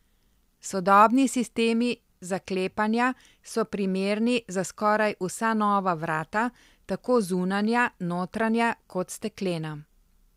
Sodobni sistemi zaklepanja so primerni za skoraj vsa nova vrata, tako zunanja, notranja kot steklena.